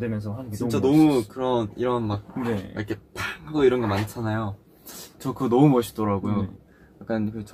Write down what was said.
전환되면서 하는 게 진짜 너무, 너무 그런 이런 막 네. 이렇게 팡 하고 이런 거 많잖아요. 저 그거 너무 멋있더라고요. 네. 약간 그정우